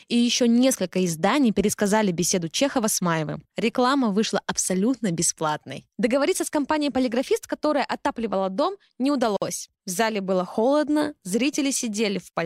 и еще несколько изданий пересказали беседу Чехова с Маевым. Реклама вышла абсолютно бесплатной. Договориться с компанией «Полиграфист», которая отапливала дом, не удалось. В зале было холодно, зрители сидели в